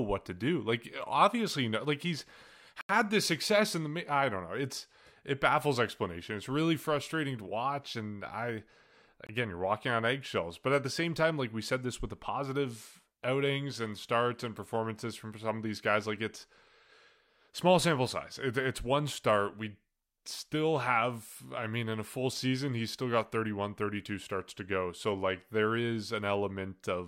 what to do. Like obviously, like he's had this success in the I don't know. It's it baffles explanation. It's really frustrating to watch and I again, you're walking on eggshells. But at the same time, like we said this with the positive outings and starts and performances from some of these guys, like it's small sample size. It, it's one start. We still have, I mean, in a full season, he's still got 31, 32 starts to go. So, like, there is an element of